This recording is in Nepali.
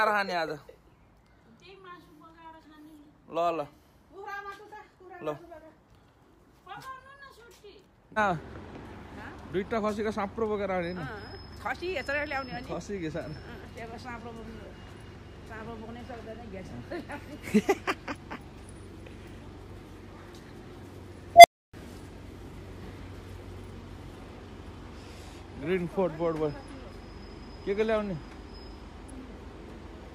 खाने आज ल ल ल दुईवटा खसीको साँप्रो बोकेर आउने नि खसी यत्र ल्याउने खसी ग्रिन फोर्ट बोर्डमा के के ल्याउने